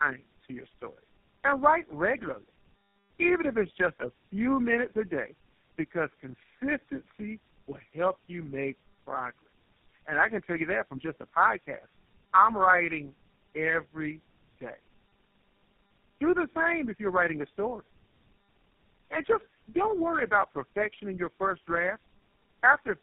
to your story and write regularly, even if it's just a few minutes a day, because consistency will help you make progress. And I can tell you that from just a podcast. I'm writing every day. Do the same if you're writing a story. And just don't worry about perfection in your first draft. After